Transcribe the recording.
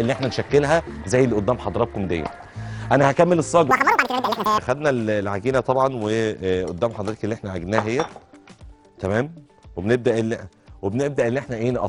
ان احنا نشكلها زي اللي قدام حضراتكم ديت انا هكمل الصاج واخمره وبعد كده نبدا اللي احنا آه خدنا العجينه طبعا وقدام آه، حضرتك اللي احنا عجناها اهي تمام وبنبدا اللي وبنبدا ان احنا ايه